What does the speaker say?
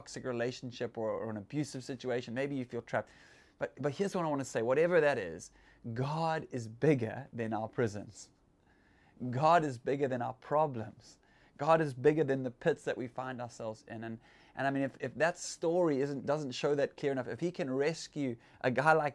toxic relationship or, or an abusive situation. Maybe you feel trapped. But, but here's what I want to say whatever that is, God is bigger than our prisons. God is bigger than our problems. God is bigger than the pits that we find ourselves in. And, and I mean, if, if that story isn't, doesn't show that clear enough, if he can rescue a guy like